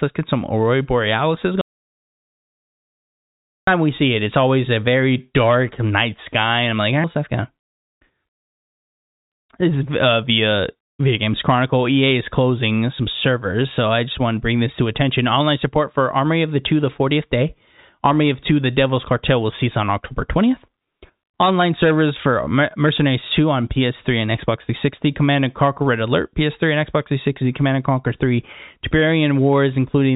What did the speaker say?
let's get some aurora borealis time we see it, it's always a very dark night sky. And I'm like, all right, stuff going. This is uh, via Video Games Chronicle. EA is closing some servers, so I just want to bring this to attention. Online support for Army of the Two, the 40th day. Army of Two, the Devil's Cartel will cease on October 20th online servers for Mercenaries 2 on PS3 and Xbox 360, Command and Conquer Red Alert, PS3 and Xbox 360, Command and Conquer 3, Tiberium Wars, including